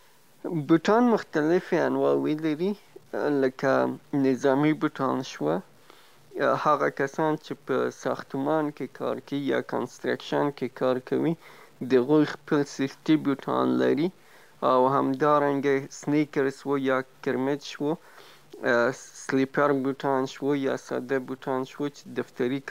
بوټان مختلف انواوې لري لکه نظامي بوټان شوه هغه کسان چې په ساختمان کی کار کیی یا کانسترکشن کی کار کوي د هغو خپل سیفتي بوټان لري او همدارنګه سنیکرز شوه یا کرمچ شوه، سلیپر بوټان شوه یا ساده بوټان شوه چې دفتري